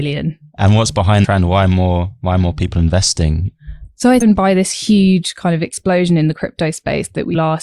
billion. And what's behind trend? Why more why more people investing? So I driven by this huge kind of explosion in the crypto space that we last